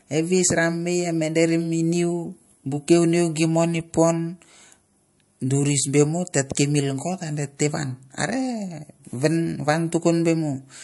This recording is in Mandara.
ch whis pon duris bemo tite longko andite wan are wan tuku bemo